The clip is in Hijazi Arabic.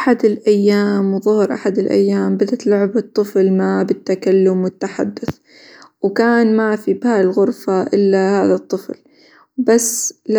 أحد الأيام وظهر أحد الأيام بدت لعبة طفل ما بالتكلم، والتحدث، وكان ما في بهاي الغرفة إلا هذا الطفل، بس